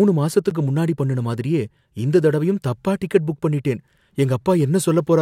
மூனு மாசத்துக்கு முன்னாடி பண்ணுன மாதிரியே இந்த தடவயும் தப்பா டிக்கெட் புக் பண்ணிட்டேன், எங்க அப்பா என்ன சொல்லப்